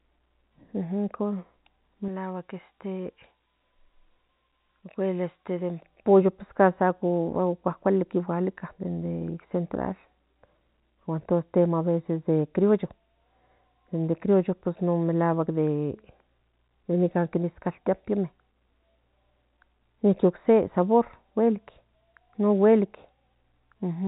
Ja icon melahuack de ocuel de in pollo pues aco acuel cuacuali cualica de nen central guan tos temoti de in crioyo de nen crioyo pues de me lahuack de nica ni nescaltia niqui o se sabor guelik non guelik